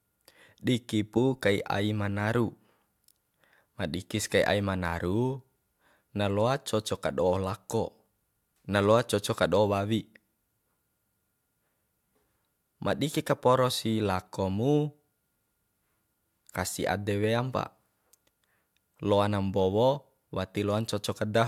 diki pu kai ai ma naru ma dikis kai ai ma naru na loa coco ka do lakona loa coco ka do wawi ma diki ka poro si lako mu kasi ade weam pa loana mbowo wati loan coco ka dahu